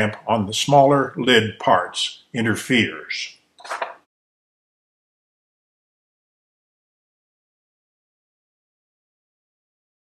on the smaller lid parts interferes.